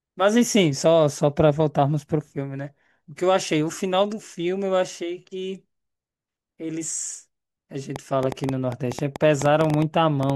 Mas enfim, só, só para voltarmos pro filme, né? O que eu achei, o final do filme, eu achei que eles, a gente fala aqui no Nordeste, é, pesaram muito a mão,